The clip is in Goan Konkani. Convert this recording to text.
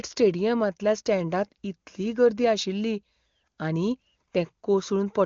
स्टेडियमांतल्या स्टँडांत इतली गर्दी आशिल्ली आनी तें कोसळून